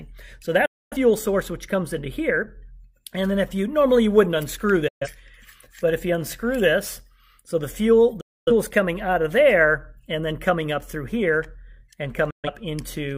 So that's fuel source which comes into here. And then if you normally you wouldn't unscrew this but if you unscrew this, so the fuel the fuel's coming out of there and then coming up through here and coming up into